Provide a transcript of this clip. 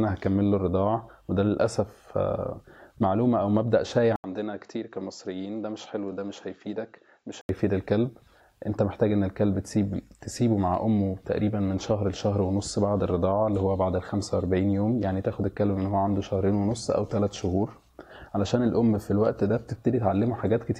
انا هكمل له الرضاعة وده للاسف آه، معلومة او مبدأ شائع عندنا كتير كمصريين ده مش حلو ده مش هيفيدك مش هيفيد الكلب انت محتاج ان الكلب تسيب تسيبه مع امه تقريبا من شهر لشهر ونص بعد الرضاعه اللي هو بعد ال 45 يوم يعني تاخد الكلب من هو عنده شهرين ونص او ثلاث شهور علشان الام في الوقت ده بتبتدي تعلمه حاجات كتيره